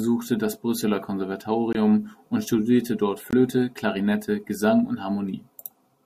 besuchte das Brüsseler Konservatorium und studierte dort Flöte, Klarinette, Gesang und Harmonie.